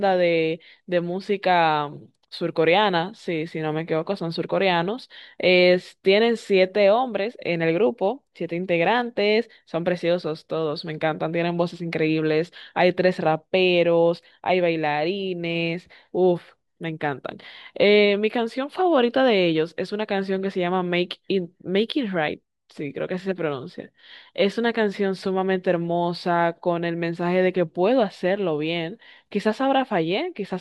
de, de música surcoreana, sí, si no me equivoco, son surcoreanos. Es, tienen siete hombres en el grupo, siete integrantes, son preciosos todos, me encantan, tienen voces increíbles. Hay tres raperos, hay bailarines, uff, me encantan. Eh, mi canción favorita de ellos es una canción que se llama Make It, Make It Right, sí, creo que así se pronuncia. Es una canción sumamente hermosa, con el mensaje de que puedo hacerlo bien. Quizás ahora fallé, quizás